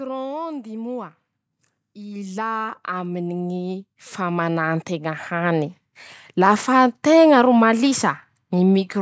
micro-ondes moa: -Ilà aminy ñy famanan-teña hany. lafa teña ro malisa. ñy